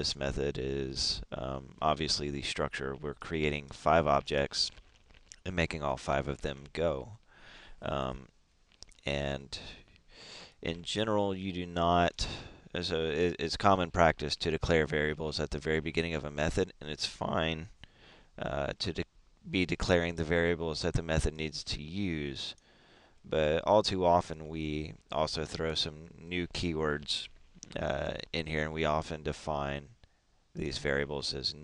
this method is um, obviously the structure. We're creating five objects and making all five of them go. Um, and in general, you do not. So it, it's common practice to declare variables at the very beginning of a method, and it's fine uh, to de be declaring the variables that the method needs to use. But all too often, we also throw some new keywords uh, in here, and we often define these variables as